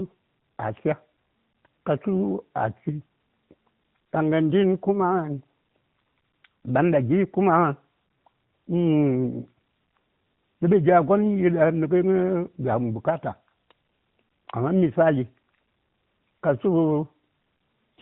a tlya ka su a chi ɗaŋndən kuma banda gi kuma ləɓi gyagon yiɗa nəkə biyagən bukata kamar misali kasu